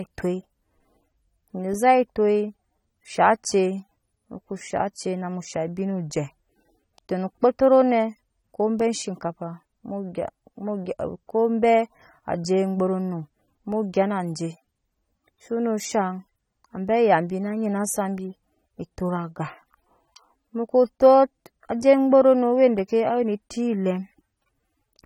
etoi no ozap etoi shaŋ aei muko shaŋ acei namu shaŋ eben ojɛ tot ne kpotoro nɛ ko obai shinkafa tot no kpotoro nɛ ko obai shinkafa mu gya ko abaoi ajei gburunum mu gya naje shono shaŋ abe ayabi na nyina sabi etot aga muko tot ajei gburunum we deke awe ne eti elɛm